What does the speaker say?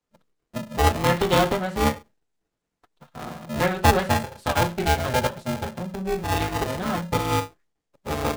बोल मैं तो ज़्यादातर वैसे हाँ मैं तो वैसे साउथ की देखना ज़्यादा पसंद करता हूँ क्योंकि बॉलीवुड में ना आजकल अ,